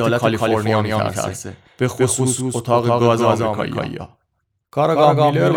عدالت کالیفرنیا میترسه به خصوص اتاق گاز آمریکایی کاراگاه میلر